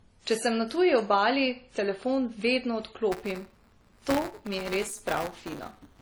Če sem na tuji obali, telefon vedno odklopim, to mi je res prav fino.